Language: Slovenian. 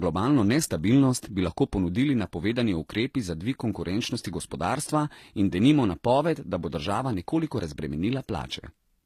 globalno nestabilnost bi lahko ponudili napovedani ukrepi za dvig konkurenčnosti gospodarstva in, denimo, napoved, da bo država nekoliko razbremenila plače.